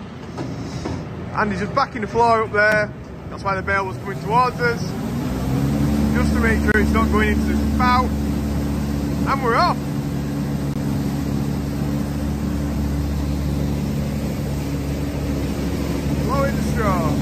Andy's just backing the floor up there. That's why the bale was coming towards us. Just to make sure it's not going into the spout. And we're off.